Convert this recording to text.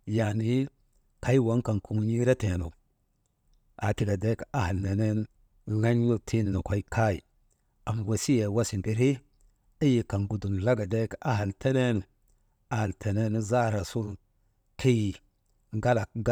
yaanii kay waŋ kan kuŋun̰eeretee nu, aa tika ndek ahal nenen ŋon̰u tiŋ nokoy kay, am wasiyee wasa mbirii ayi kaŋgu dum laka ahal teneenu, ahala teneenu zahara sun keyi ŋalak